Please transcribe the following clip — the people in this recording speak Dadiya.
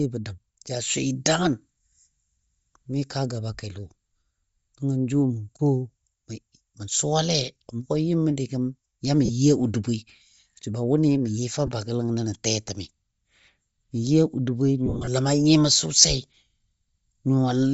kebo dəm, ja swɨɨ dangən mi kaa gaba kel wo. Nəngɔ jʊ mən ko mən suwale a mʊgɔ yɨm məndi gəm ya mə yɨ a oduboi, jəbo a wʊni mən yɨfa Bagalang nəbo tɛtɛmi. Mən yɨ a oduboi n nyuwa ləma yɨma sosai nyuwa